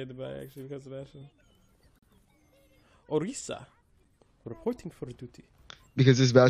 did, but actually because of Sebastian. Orisa, reporting for duty. Because this bastard's